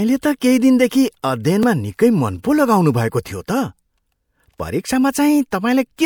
त केही दिनदेखि अध्ययनमा निकै मन पो लगाउनु भएको थियो त। परीक्षामा चाहिँ तपाईँलाई के